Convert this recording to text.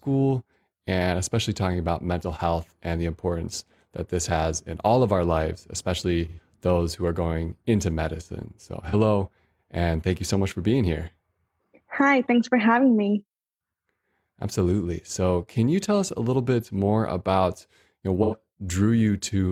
school and especially talking about mental health and the importance that this has in all of our lives, especially those who are going into medicine. So, hello, and thank you so much for being here. Hi, thanks for having me. Absolutely. So, can you tell us a little bit more about you know, what drew you to